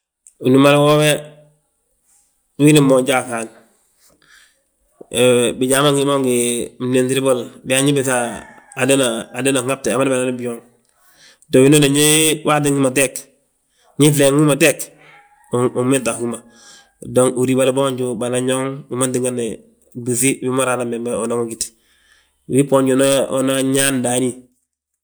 Unúmali woo we, wi mida boonja a hal, he bijaa ma ngi gí mo ngi bdémtir bolla, biyaa: Ndu ubiiŧa adano nhabe amada madani byooŋ. Te winooni ndi waati wi ma teeg, ndi flee wi ma teeg, unbita a hú ma. Dong uriibali boonju, banan yoŋ wi tíngani blúŧi wi ma raanani unan wi giti. Wii bboonj unan yaa ndaa